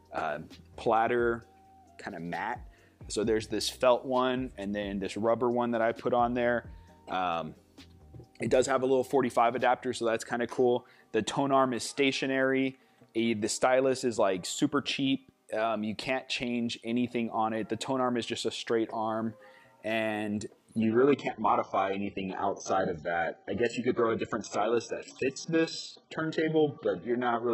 uh, platter kind of mat. So there's this felt one and then this rubber one that I put on there. Um, it does have a little 45 adapter, so that's kind of cool. The tone arm is stationary the stylus is like super cheap. Um, you can't change anything on it. The tone arm is just a straight arm, and you really can't modify anything outside of that. I guess you could throw a different stylus that fits this turntable, but you're not really